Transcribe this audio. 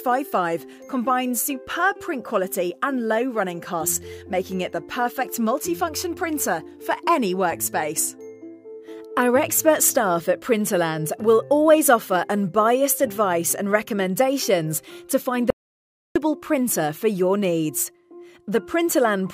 6655 combines superb print quality and low running costs, making it the perfect multifunction printer for any workspace. Our expert staff at Printerland will always offer unbiased advice and recommendations to find the suitable printer for your needs. The Printerland